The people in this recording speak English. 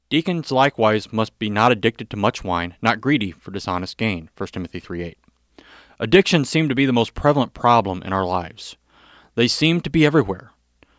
Deacons likewise must be not addicted to much wine, not greedy for dishonest gain. 1 Timothy 3 8. Addictions seem to be the most prevalent problem in our lives. They seem to be everywhere.